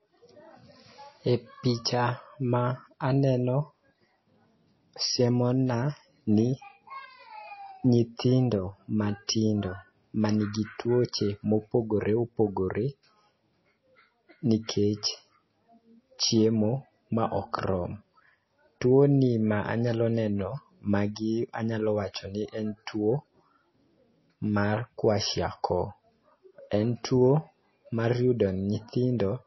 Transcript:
E picha ma aneno, siemona ni nyithindo matindo manigi tuoche mopogore opogore nikech chiemo ma ok rom. Tuwoni ma anyalo neno, magi anyalo wacho ni en tuwo mar kwashiako, en tuwo mayudo nyithindo